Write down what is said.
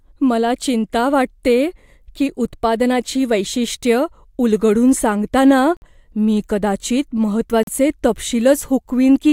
मला चिंता वाटतेय की उत्पादनाची वैशिष्ट्यं उलगडून सांगताना मी कदाचित महत्त्वाचे तपशीलच हुकवीन की